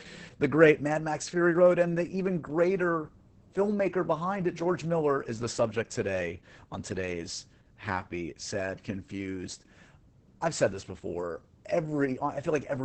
The great Mad Max Fury Road and the even greater filmmaker behind it, George Miller, is the subject today on today's Happy, Sad, Confused. I've said this before every I feel like every